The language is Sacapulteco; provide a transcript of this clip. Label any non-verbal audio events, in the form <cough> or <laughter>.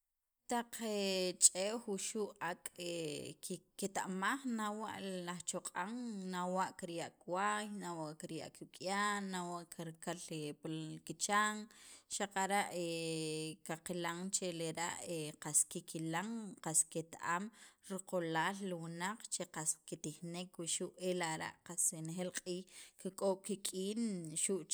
Taq e ch'eew wuxu' ak' <hesitation> kiketa'maj nawa' li ajchoq'an nawa' kirya' kiway, nawa' kirya' kik'uya', nawa' karkal <hesitation> pil kichan xaqara' <hesitation> qaqilan che lera' qas kikilan, qas ket- am riqolaal li wunaq che qas kitijnek wuxu' ela lara' qas nejeel q'iij kik'ob' kik'in, xu'